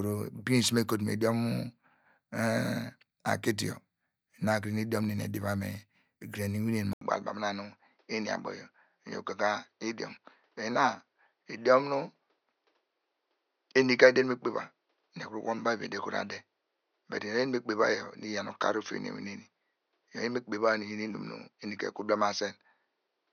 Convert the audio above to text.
kuru beans me kotu mu idiom akidi yor ina kire iyin idiom nu eni edi va me genene inwin neni mu ogba banu bana nu eni abo yor iyo ugaga idiom ina idiom nu eni ka ederi me kpeva eni ekuru ta mu ba vivi edeta de bedi iyor nu eni me kpeva yor nu iyan ukor ofiekire mu inwin neni iyor me kpeva nu iyin inum nu eni ka ekum belemasen